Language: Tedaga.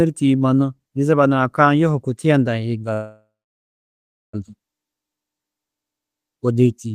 tîyiĩ mannu, diziba nurã ka-ã yuhuku tiyendã yiŋgaldu tîyi.